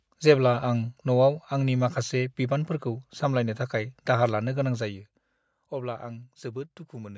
जेब्ला आं न'आव आंनि माखासे बिबानफोरखौ सामलायनो थाखाय दाहार लानो गोनां जायो, अब्ला आं जोबोद दुखु मोनो।